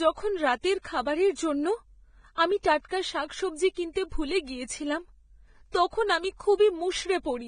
যখন রাতের খাবারের জন্য আমি টাটকা শাক সবজি কিনতে ভুলে গিয়েছিলাম, তখন আমি খুবই মুষড়ে পড়ি।